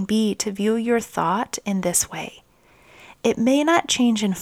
be to view your thought in this way. It may not change in